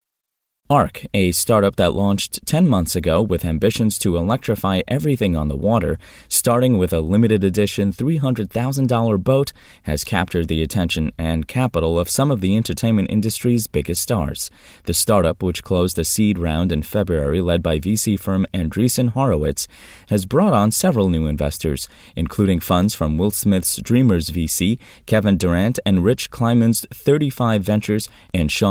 ARC, a startup that launched 10 months ago with ambitions to electrify everything on the water, starting with a limited edition $300,000 boat, has captured the attention and capital of some of the entertainment industry's biggest stars. The startup, which closed the seed round in February led by VC firm Andreessen Horowitz, has brought on several new investors, including funds from Will Smith's Dreamers VC, Kevin Durant and Rich Kleiman's 35 Ventures, and Sean